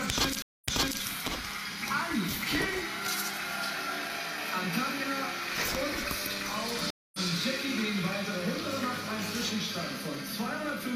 100 Stück an Kim, an Tanja und auch an Jackie, den weiter runter macht einen Zwischenstand von